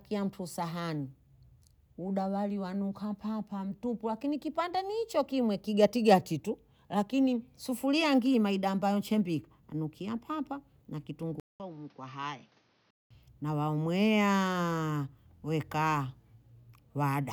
kila mtusahani. udawali wanuka papa mtupu lakini kipande kihiche kimwe kigati gati tu lakini sufuria ngimba igamba nchimbiku nanukia papa nakitunguu swaumu kwa haya nawamweaa we kaa waada